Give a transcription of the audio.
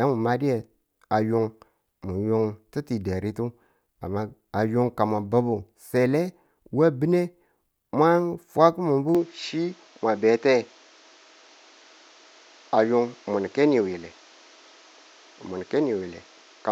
yamu madi yinge a yun mwan mu yung ti̱ttu deritu a young ka mwa babbu sele wa a bi̱ne wa fwaki̱bi chi mwa bete a youn mun ng ke ni wile ka